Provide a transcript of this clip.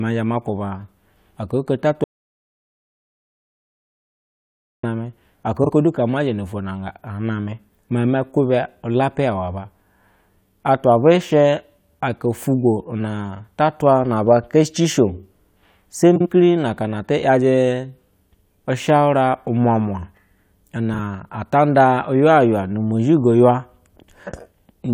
izhe maku baa aka oko ta tula name aho au leaa mazha no ofwong a namema ma ju be ulapiya aba atwa she ta atwa na aba sem keri na ata na ati iyajɛ ushuarra umu yau nu mozhigo ya